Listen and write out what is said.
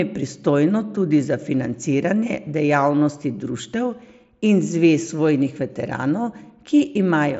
je pristojno tudi za financiranje dejavnosti društev in zvez vojnih veteranov, ki imajo